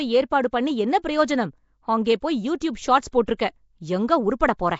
ஏற்பாடு பண்ணி என்ன பிரயோஜனம்? அங்கேபோய் யூட்யூப் ஷார்ட்ஸ் போட்ருக்க. எங்க உருப்படப் போற?